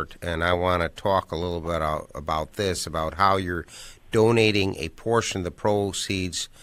and I want to talk a little bit about, about this about how you're donating a portion of the proceeds